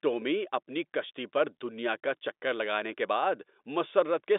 to me اپنی کَشتی پر دنیا کا چکر لگانے کے بعد مسرت کے